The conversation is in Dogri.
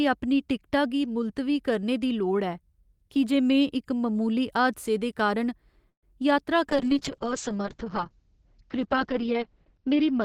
अपनी टिकटा गी मुलतवी करने दी लोड़ ऐ की जे में इक ममूली हादसे दे कारण यात्रा करने च असमर्थ हा। कृपा करियै, मेरी